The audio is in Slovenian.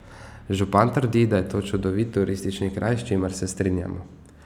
Župan trdi, da je to čudovit turistični kraj, s čimer se strinjam.